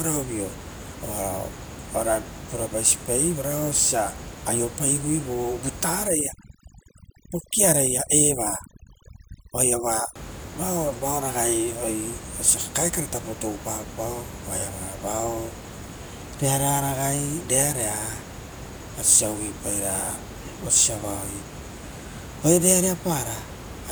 varao vi varo oara puravasi paivora osio vo vutaraia vokiaraia eva oaiava va vao raga osia kakae kare tapo toupavo voeao ragai oaiava vao rearea osia uvui pairai reareapara